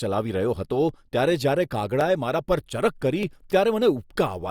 ચલાવી રહ્યો હતો ત્યારે જ્યારે કાગડાએ મારા પર ચરક કરી ત્યારે મને ઉબકા આવવા